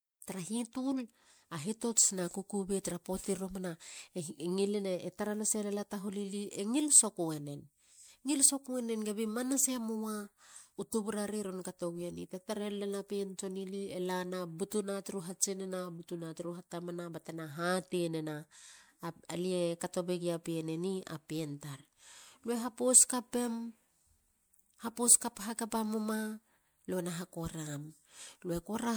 Tra hitul a hitots na kukubei tara poati romana. E tara lasera katunili e ngil sokueren. kuba i manasa. e moa. u tuburare ron mar katowieni. te tara lilena pien tson i li. e lana. butuna turu hatsinana. butuna turu hatamana batena hatei nena. alie kato begia pien e ni a pien tar. lue ha pos kapim. lue hapos kap hakapamula. lue na hakoram. lue hakora